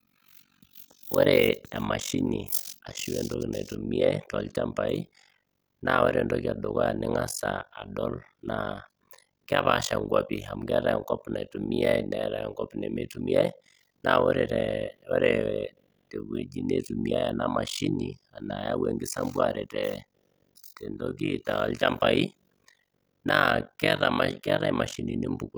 Ore emashini ashua entoki naitumiya tolchambai naa ore entoki edukuya ning'as adol naaa ore eentoki naitumiya neetai enkop nemeitumiyaai naa ore tenewueji naitumiyai ena mashini naayau enkisambuare tolchambai naa keetai imashinini impukunonot